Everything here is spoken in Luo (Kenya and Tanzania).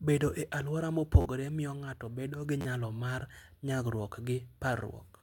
Bedo e alwora mopogore miyo ng'ato bedo gi nyalo mar nyagruok gi parruok.